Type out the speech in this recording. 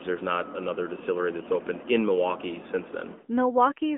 there's not another distillery that's opened in Milwaukee since then. Milwaukee's